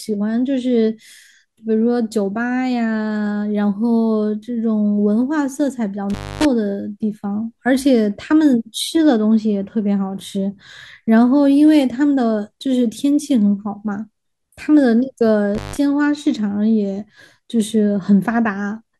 喜欢就是，比如说酒吧呀，然后这种文化色彩比较厚的地方，而且他们吃的东西也特别好吃。然后因为他们的就是天气很好嘛，他们的那个鲜花市场也就是很发达，